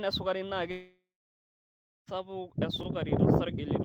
esukari naa keisapuk esukari tosarge lino.